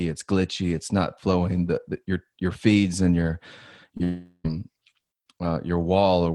it's glitchy, it's not flowing. The, the, your your feeds and your your um uh, your wall or